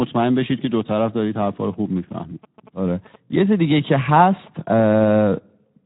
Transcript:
مطمئن بشید که دو طرف دارید حرفا رو خوب میفهمید آره یه چیز دیگه که هست